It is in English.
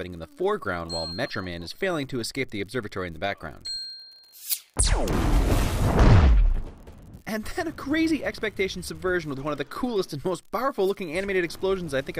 in the foreground while Metroman is failing to escape the observatory in the background and then a crazy expectation subversion with one of the coolest and most powerful looking animated explosions I think